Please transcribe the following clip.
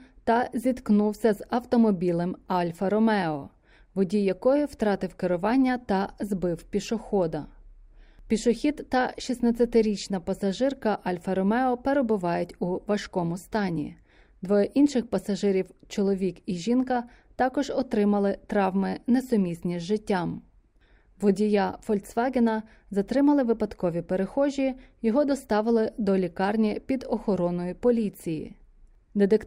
та зіткнувся з автомобілем Альфа Ромео, водій якої втратив керування та збив пішохода. Пішохід та 16-річна пасажирка Альфа Ромео перебувають у важкому стані. Двоє інших пасажирів, чоловік і жінка, також отримали травми несумісні з життям. Водія Фольксвагена затримали випадкові перехожі, його доставили до лікарні під охороною поліції. Детектив